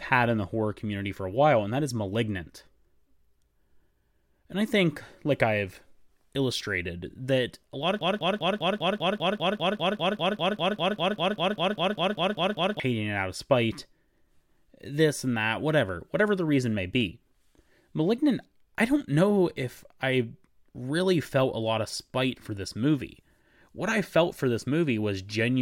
had in the horror community for a while, and that is Malignant. And I think, like I have illustrated, that a lot of hating it out of spite, this and that, whatever, whatever the reason may be. Malignant, I don't know if I really felt a lot of spite for this movie. What I felt for this movie was